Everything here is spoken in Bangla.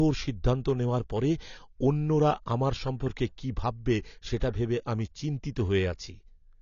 সিদ্ধান্ত নেওয়ার পরে অন্যরা আমার সম্পর্কে কি ভাববে সেটা ভেবে আমি চিন্তিত হয়ে আছি।